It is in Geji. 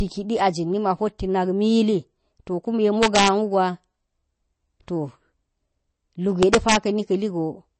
kidi a ga̱n mima hoti nak mili to kume mogo wugwa toh ilgwe depaa ka̱ni ka̱ligo